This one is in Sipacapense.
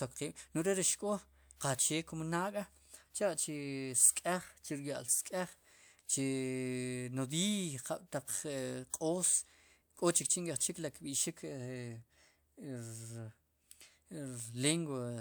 sook qiib'no'j re ri xk'oo qachee kun naad k'a cha'chi sk'ej rya'lskéj chii nodiiy jab'taq q'oos k'chikchi' nk'ej chik kb'i'xik rlengua